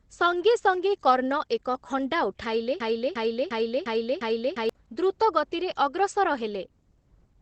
ସଙ୍ଗେ ସଙ୍ଗେ କର୍ଣ୍ଣ ଏକ ଖଣ୍ଡା ଉଠାଇଲେ ଦ୍ରୁତଗତିରେ ଅଗ୍ରସର ହେଲେ ।